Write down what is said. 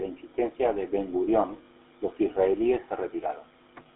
la insistencia de Ben-Gurión, los israelíes se retiraron.